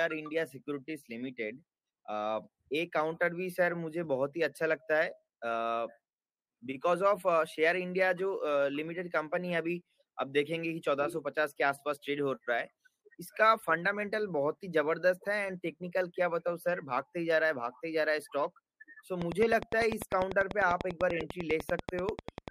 India securities limited एक counter भी sir मुझे बहुत ही अच्छा लगता है बिकॉज ऑफ शेयर इंडिया जो लिमिटेड कंपनी है अभी अब देखेंगे कि 1450 के आसपास ट्रेड हो रहा है इसका फंडामेंटल बहुत ही जबरदस्त है एंड टेक्निकल क्या बताओ सर भागते ही जा रहा है भागते ही जा रहा है स्टॉक सो so, मुझे लगता है इस काउंटर पे आप एक बार एंट्री ले सकते हो